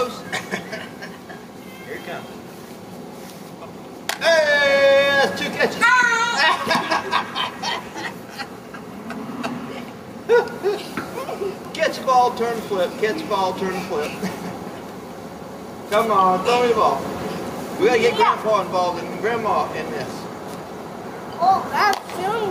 Here it comes. Hey, that's two catches. catch ball, turn flip. Catch ball, turn flip. Come on, throw me the ball. We gotta get Grandpa involved and Grandma in this. Oh, that's filming